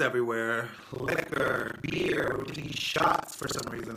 everywhere, liquor, beer. We were taking shots for some reason. I